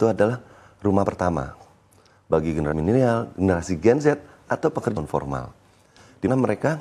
adalah rumah pertama bagi generasi milenial, generasi Gen Z atau pekerja non formal, di mana mereka